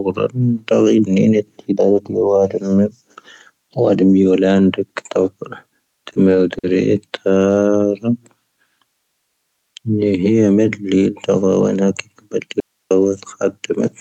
ⵜⴰⵡⴰⵡⴰⴷ ⴽⵀⴰⴷⵉⵎⴻⵜ.